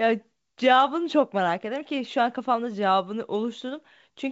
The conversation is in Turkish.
ya cevabını çok merak ederim ki şu an kafamda cevabını oluşturdum. Çünkü